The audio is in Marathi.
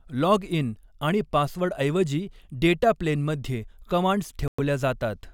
लॉगइन आणि पासवर्डऐवजी डेटा प्लेनमध्ये कमांड्स ठेवल्या जातात.